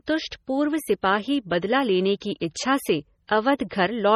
असंतुष्ट पूर्व सिपाही बदला लेने की इच्छा से अवध घर लौट